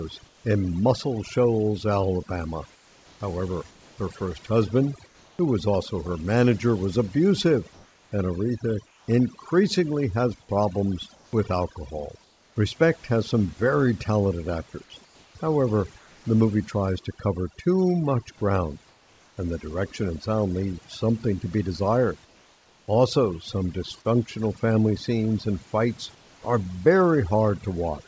in Muscle Shoals, Alabama. However, her first husband, who was also her manager, was abusive, and Aretha increasingly has problems with alcohol. Respect has some very talented actors. However, the movie tries to cover too much ground, and the direction and sound leave something to be desired. Also, some dysfunctional family scenes and fights are very hard to watch.